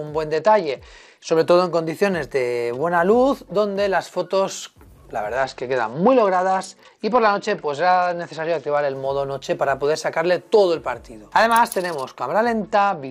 un buen detalle, sobre todo en condiciones de buena luz, donde las fotos la verdad es que quedan muy logradas y por la noche pues era necesario activar el modo noche para poder sacarle todo el partido. Además tenemos cámara lenta, vídeo